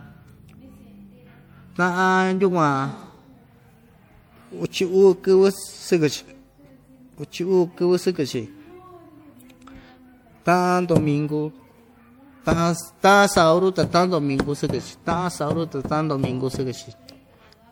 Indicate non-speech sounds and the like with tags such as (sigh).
ta'an yukuan uchi uu kɨvɨ sɨkɨ‑chi uchi uu kɨvɨ sɨkɨ‑chi (noise) ta'an (noise) ndominku (noise) ta'an (noise) ta'an sauru (noise) ta ta'an (noise) ndominku (noise) sɨkɨ‑chi (noise) ta'an (noise) sauru (noise) ta ta'an (noise) ndominku (noise) sɨkɨ‑chi (noise)